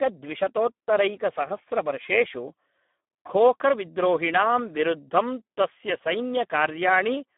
षडधिकद्विशतोत्तरैकसहस्रवर्षेषु, खोखर्विद्रोहिणां विरुद्धं तस्य सैन्यकार्याणि